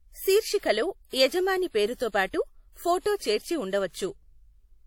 శీర్షికలో యజమాని పేరుతోబాటు ఫొటో చేర్చి ఉండవచ్చు.